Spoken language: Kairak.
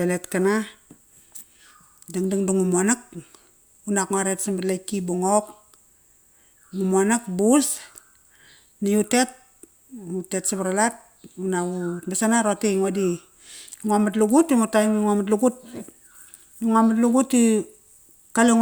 peletkana, dangdang da ngu monak, unak ngua ret samat letki ba ngok. Ngu monak ba us, natk utet, utet savaralat. Unak ut masana i roqote i ngo di ngo matlagut ti talem ngo i matlagut, ngo matlagut it qale ngo